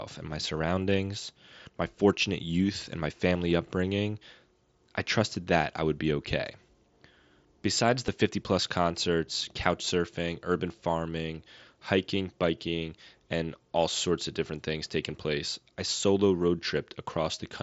and my surroundings, my fortunate youth, and my family upbringing. I trusted that I would be okay. Besides the 50 plus concerts, couch surfing, urban farming, hiking, biking, and all sorts of different things taking place, I solo road tripped across the